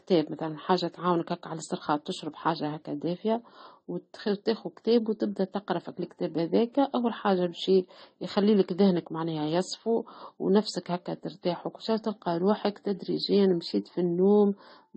موسيقى هادئة أو عطور مريحة. بالصبر، الأمور